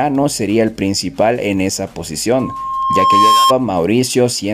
no sería el principal en esa posición, ya que llegaba Mauricio